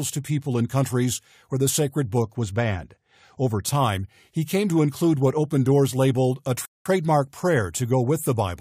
to people in countries where the sacred book was banned. Over time, he came to include what Open Doors labeled a trademark prayer to go with the Bibles.